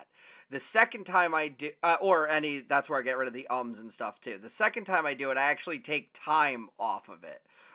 The second time I do, uh, or any, that's where I get rid of the ums and stuff too. The second time I do it, I actually take time off of it,